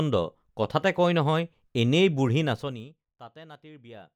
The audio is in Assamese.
আনন্দ কথাতে কয় নহয় এনেই বুঢ়ী নাচনি তাতে নাতিৰ বিয়া